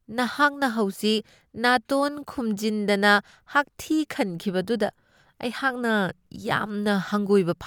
ꯅꯍꯥꯛꯅ ꯍꯧꯖꯤꯛ ꯅꯥꯇꯣꯟ ꯈꯨꯝꯖꯤꯟꯗꯅ ꯍꯥꯛꯊꯤ ꯈꯟꯈꯤꯕꯗꯨꯗ ꯑꯩꯍꯥꯛꯅ ꯌꯥꯝꯅ ꯍꯪꯒꯣꯏꯕ